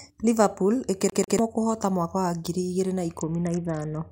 Liverpool ĩkĩremwo kũhota mwaka ngiri igĩrĩ na ikũmi na ithano